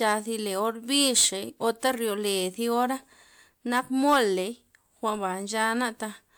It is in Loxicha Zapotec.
ncha le zi orbixey ota ryole zyora' nak moley, jwa'n ba nchana taj